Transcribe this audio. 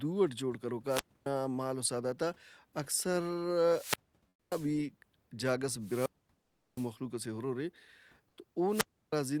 دُو اٹ جوڑ کروکا مال و ساہدارت آ اکثر بھی جاگہس مخلوق ئسے ہُرورے تو ہرا